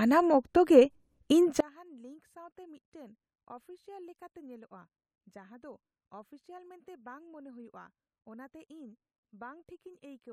ᱥᱟᱱᱟᱢ ᱚᱠᱛᱮ ᱜᱮ ᱤᱧ ᱡᱟᱦᱟᱱ ᱞᱤᱝᱠ ᱥᱟᱶᱛᱮ ᱢᱤᱫᱴᱟᱝ ᱚᱯᱷᱤᱥᱤᱭᱟᱞ ᱞᱮᱠᱟᱛᱮ ᱧᱮᱞᱚᱜᱼᱟ, ᱡᱟᱦᱟᱸ ᱫᱚ ᱚᱯᱷᱤᱥᱤᱭᱟᱞ ᱢᱮᱱᱛᱮ ᱵᱟᱝ ᱢᱚᱱᱮ ᱦᱩᱭᱩᱜ ᱟ, ᱚᱱᱟᱛᱮ ᱤᱧ ᱵᱟᱝ ᱴᱷᱤᱠᱤᱧ ᱟᱹᱭᱠᱟᱹᱣᱟ